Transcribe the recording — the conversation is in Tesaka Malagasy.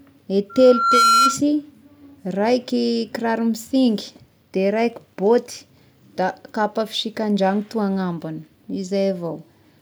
eh telo tenisy, raiky kiraro misingy ,de raiky bôty, da kapa fisika an-dragno toa ny ambogny de izay avao.